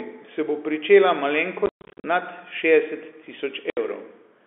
se bo pričela malenkost nad šestdeset tisoč evrov.